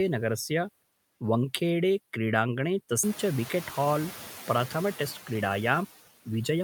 बाम्बेनगरस्य वङ्खेडेक्रीडाङ्गणे तस्य पञ्चविकेट्हाल् प्रथमटेस्ट्क्रीडायां विजयं